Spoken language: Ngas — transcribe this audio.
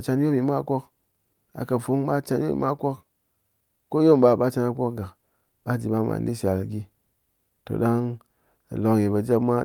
chan yom de mwa ghá kok a kat fung be ghá chan yom de mwa ghá kok, ko yom nbwáp ɓe ghá chan ghá kok gak, a ji be a man ne shal gyi, to dang lólok nyi ɓe jep mwa